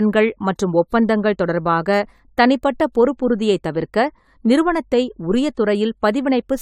கடன்கள் மற்றும் ஒப்பந்தங்கள் தொடர்பாக தனிப்பட்ட பொறுப்புறுதியைத் தவிர்க்க, நிறுவனத்தை உரிய துறையில் பதிவிணைப்புச்